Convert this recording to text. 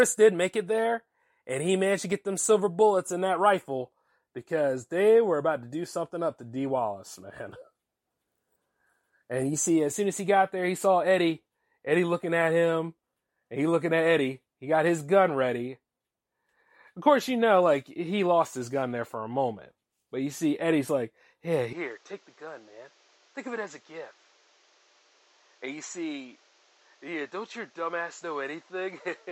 Chris did make it there, and he managed to get them silver bullets in that rifle because they were about to do something up to Dee Wallace, man. And you see, as soon as he got there, he saw Eddie. Eddie looking at him, and he looking at Eddie. He got his gun ready. Of course, you know, like he lost his gun there for a moment, but you see, Eddie's like, "Yeah, here, take the gun, man. Think of it as a gift." And you see yeah, don't your dumbass know anything?